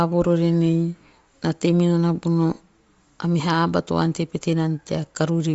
vorori enei na tei munana bona meha aba to ante pete nana tea karu